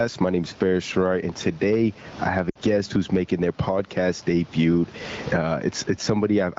My name is Fares Shirai, and today I have a guest who's making their podcast debut. Uh, it's it's somebody I've,